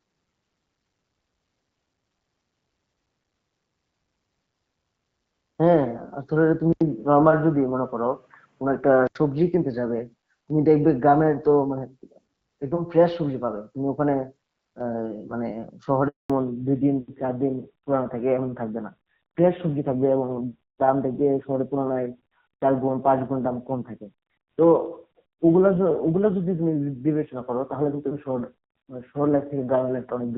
হ্যাঁ আসলে তুমি নর্মাল যদি মনে করো কোনো একটা সবজি কিনতে যাবে তুমি দেখবে গ্রামের তো মানে একদম ফ্রেশ সবজি পাবে তুমি ওখানে আহ, মানে শহরে যেমন দুই দিন চার দিন পুরানো থাকে এমন থাকবে না ফ্রেশ সবজি থাকবে এবং দাম দেখবে শহরের তুলনায় চার গুণ পাঁচ গুণ দাম কম থাকে তো ওগুলো য- ওগুলো যদি তুমি বি- বিবেচনা করো তাহলে কিন্তু শহর মানে শহর লাইফ থেকে গ্রামের লাইফটা অনেক